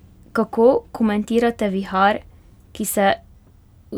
Kako komentirate vihar, ki se